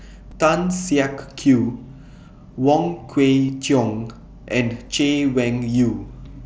Tan Siak Kew Wong Kwei Cheong and Chay Weng Yew